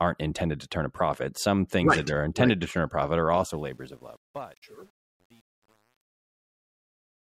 aren't intended to turn a profit. Some things right. that are intended right. to turn a profit are also labors of love. But sure. the drive to the modern